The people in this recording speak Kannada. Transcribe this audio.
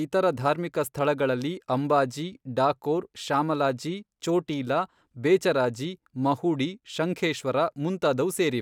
ಇತರ ಧಾರ್ಮಿಕ ಸ್ಥಳಗಳಲ್ಲಿ ಅಂಬಾಜಿ, ಡಾಕೋರ್, ಶಾಮಲಾಜಿ, ಚೋಟೀಲಾ, ಬೇಚರಾಜಿ, ಮಹುಡೀ, ಶಂಖೇಶ್ವರ ಮುಂತಾದವು ಸೇರಿವೆ.